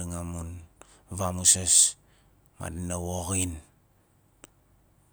amun vamuzas madina woxin